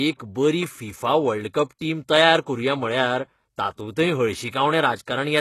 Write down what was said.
एक बरी FIFA world cup team तयार करुंया म्हळ्यार तातूंतय हळशिकावणें राजकारण